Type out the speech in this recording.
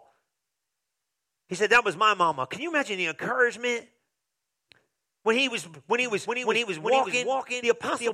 he said, that was my mama. Can you imagine the encouragement? When he was, when he was, when he was walking, the Apostle